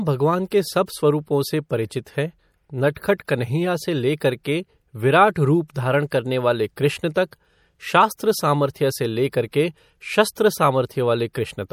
भगवान के सब स्वरूपों से परिचित हैं, नटखट कन्हैया से ले करके विराट रूप धारण करने वाले कृष्ण तक, शास्त्र सामर्थ्य से ले करके शस्त्र सामर्थ्य वाले कृष्ण